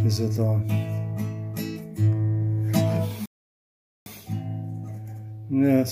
из этого. Мне